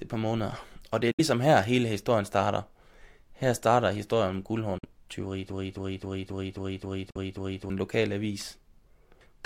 et par måneder, og det er ligesom her hele historien starter. Her starter historien om guldhorn tyveriet. den lokale avis,